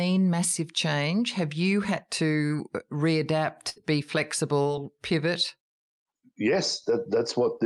massive change? Have you had to readapt, be flexible, pivot? Yes, that, that's what